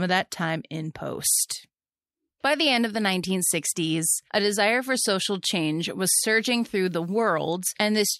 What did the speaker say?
of that time in post. By the end of the 1960s, a desire for social change was surging through the world, and this